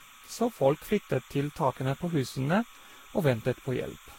Så folk flyttet til takene på husene og ventet på hjelp.